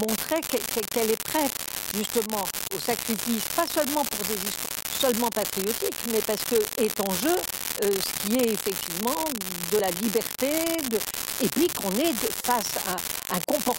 montrer qu'elle est prête justement au sacrifice, pas seulement pour des histoires seulement patriotique, mais parce que est en jeu euh, ce qui est effectivement de la liberté, et puis qu'on est face à un comportement